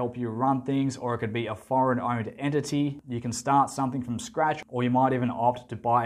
help you run things, or it could be a foreign owned entity. You can start something from scratch, or you might even opt to buy